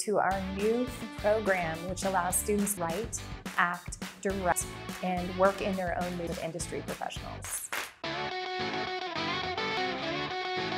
to our new film program, which allows students write, act, direct, and work in their own movies with industry professionals.